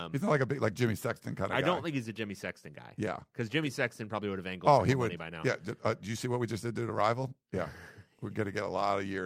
He's not like a big like Jimmy Sexton kind of. I don't think he's a Jimmy Sexton guy. Yeah. because Jimmy Sexton probably would have angled. Oh, he would. money by now. Yeah. Uh, do you see what we just did to the rival? Yeah. We're gonna get a lot of years